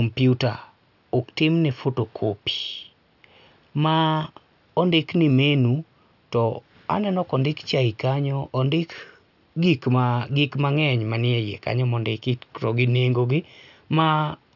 kompiuta ok otimne photocopy. Ma ondik ni menu to aneno ka ondik chae kanyo ,ondik gik ma, gik mang'eny man eiye kanyo ma ondiki, to gi nengoni ma